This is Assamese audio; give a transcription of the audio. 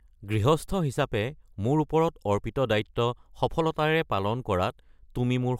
গৃহস্থ হিচাপে মোৰ ওপৰত অৰ্পিত দায়িত্ব সফলতাৰে পালন কৰাত তুমি মোৰ